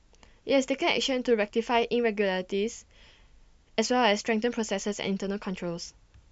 IT has taken action to rectify irregularities as well as strengthen processes internal controls